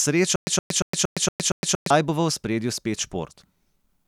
srečo zdaj bo v ospredju spet šport.